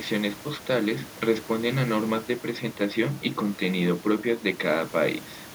direcciones postales responden a normas de presentación y contenido propias de cada país.